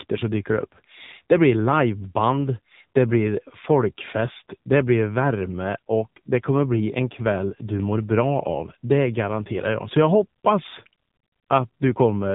så dyker det upp. Det blir liveband, det blir folkfest, det blir värme och det kommer bli en kväll du mår bra av. Det garanterar jag. Så jag hoppas att du kommer